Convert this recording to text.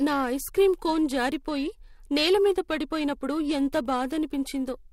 నా ice cream cone జారిపోయి, నేల మీద పడిపోయినప్పుడు ఎంత బాధనిపించిందో.